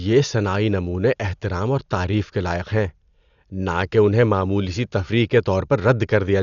یہ صناعی نمونے احترام اور تعریف کے لائق ہیں، نہ کہ انہیں معمولی سی تفریح کے طور پر رد کر دیا